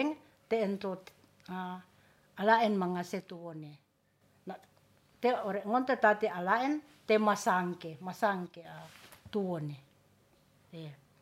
te'en to alaen mangase tu wone, tera ore ngonto tati alaen te masangke masangke tu wone